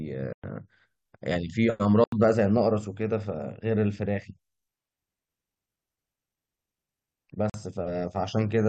يعني في امراض بقى زي النقرس وكده فغير الفراخ بس ف... فعشان كده